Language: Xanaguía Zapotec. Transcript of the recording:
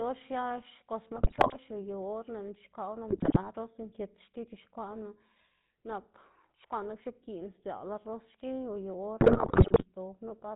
or xia xgotsma pchoꞌx o yu or lëꞌnu c̲h̲ixkwaꞌwu noꞌnda arroz nkits xki c̲h̲ixkwaꞌnu, nap c̲h̲ixkwaꞌná nup x̱oꞌbgiꞌn sdziaꞌl arroz xki o yu orna nap lëꞌná sdzob nup